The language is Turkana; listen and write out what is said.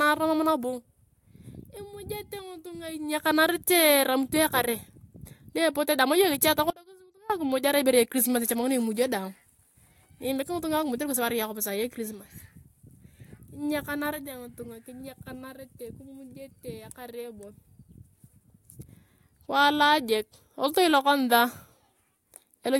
narunen mam nabo. imujete ngitunga inyakanarefe eramito ekare. lu epote deng tama iyong kechia towodokisi akimuj arai ibere ekirismas echamakinae imujio dang, nyimik ngitunga akimuj kotere arai akop sai ekirismas kinyakanirite ngifunga kinyakanerete kimujete ekaree bon kiwalaa jik, tolotoi lokaniasa elosio